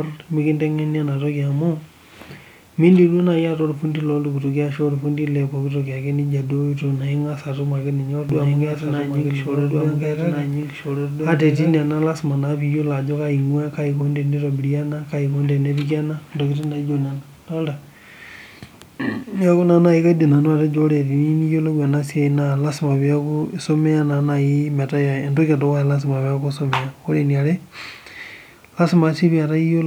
mikinteng'eni enatoki amuu nilotu nai ata ilpundi ashu ilpundi le pooki toki ake neja duo naa ingas atum ake ninye ajo amu ketii naa ninye nkishoorot kake ataa etii nena naa lasima naa piiyolou ajo kaji eikoni teneitobiri ena, kaji eikoni tenepiki ana, intokitin naijo nena idolita. Naaku nai Kaidim nanu atejo ore teniyiolou ena siai naa lasima peaku isumie naa nai metaa entoki edukuya naa lasima peaku isumiya. Kore neare, lasima sii petaa iyiolo